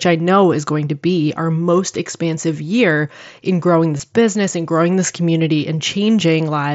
I know is going to be our most expansive year in growing this business and growing this community and changing lives